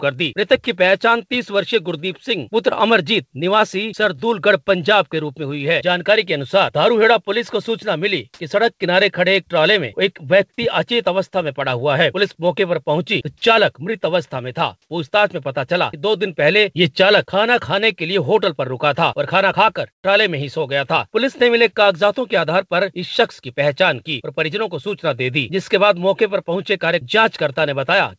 कर दी मृतक की पहचान 30 वर्षीय गुरदीप सिंह पुत्र अमरजीत निवासी सरदूलगढ़ पंजाब के रूप में हुई है जानकारी के अनुसार दारूहेड़ा पुलिस को सूचना मिली की सड़क किनारे खड़े एक ट्राले में एक व्यक्ति अचेत अवस्था में पड़ा हुआ है पुलिस मौके आरोप पहुँची तो चालक मृत अवस्था में था पूछताछ में पता चला दो दिन पहले ये चालक खाना खाने के लिए होटल आरोप रुका था और खाना खाकर ट्राले में ही सो गया था पुलिस ने मिले कागजातों के आधार आधार पर इस शख्स की पहचान की और परिजनों को सूचना दे दी जिसके बाद मौके पर पहुंचे कार्य जांचकर्ता ने बताया